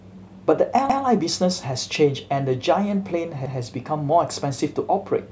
but the airline business has changed and the giant plane has become more expensive to operate